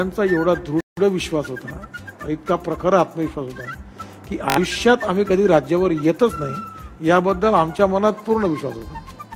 एवढा दृढ विश्वास होता इतका प्रखर आत्मविश्वास होता की आयुष्यात आम्ही कधी राज्यावर येतच नाही याबद्दल आमच्या मनात पूर्ण विश्वास होता